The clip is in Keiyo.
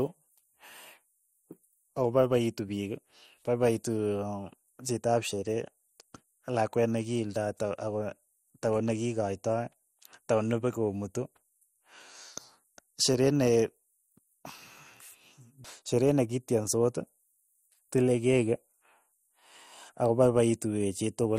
ako paipaitu piik, paipaitu chitap sheree, ak lakwet nekiildoi to ako takonekikoitoi. takonopo komutu. sheree ne sheree nekityensot tile keki, akopaipaitu pei chitukul,